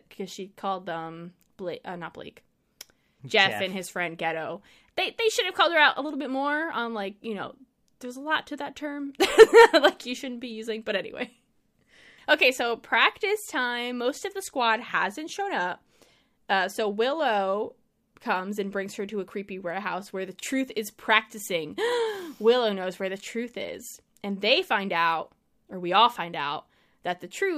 because she called them um, Blake, uh, not Blake, Jeff, Jeff, and his friend ghetto. They they should have called her out a little bit more on like you know there's a lot to that term like you shouldn't be using, but anyway. Okay, so practice time. Most of the squad hasn't shown up. Uh, so Willow comes and brings her to a creepy warehouse where the truth is practicing. Willow knows where the truth is. And they find out, or we all find out, that the truth